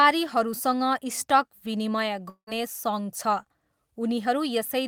व्यापारीहरूसँग stock विनिमय गर्ने सङ्घ छ, उनीहरू